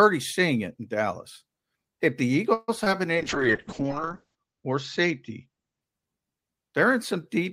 already seeing it in Dallas. If the Eagles have an injury at corner or safety, they're in some deep